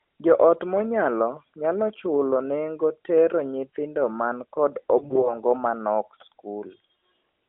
Joot monyalo nyalo chulo nengo tero nyithindo man kod obuongo ma nok skul.